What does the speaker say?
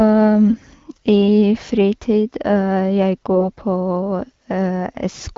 i fritid jeg gå på